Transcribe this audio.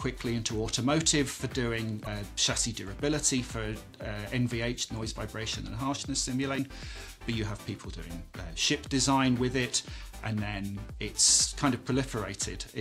quickly into automotive for doing uh, chassis durability, for uh, NVH, noise, vibration and harshness simulation. But you have people doing uh, ship design with it, and then it's kind of proliferated